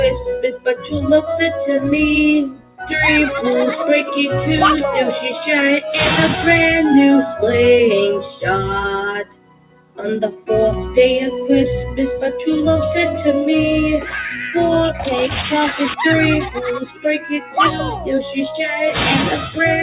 Christmas, but true love said to me, Three rules, breaking two, now she's giant and a brand new slingshot. On the fourth day of Christmas, but true love said to me, Four pigs, pocket three rules, breaking two, Yoshi's giant and a brand